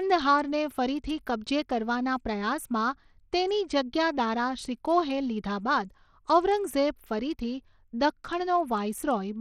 કંદહારને ફરીથી કબજે કરવાના પ્રયાસમાં તેની જગ્યા દારા શિકોહે લીધા બાદ ઔરંગઝેબ ફરીથી દખ્ખણનો વાઇસરોય